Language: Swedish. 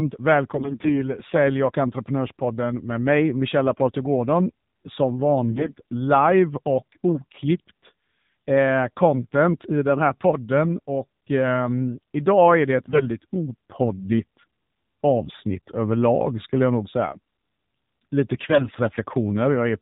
välkommen till Sälj och entreprenörspodden med mig, Michela Portugordon. Som vanligt live och oklippt eh, content i den här podden. Och eh, idag är det ett väldigt opoddigt avsnitt överlag, skulle jag nog säga. Lite kvällsreflektioner. Jag är